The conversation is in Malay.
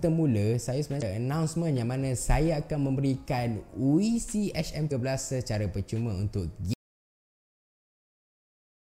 mula Saya sebenarnya ada announcement yang mana Saya akan memberikan WCHM13 secara percuma Untuk